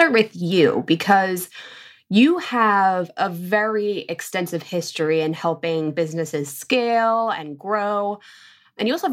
start with you because you have a very extensive history in helping businesses scale and grow. And you also have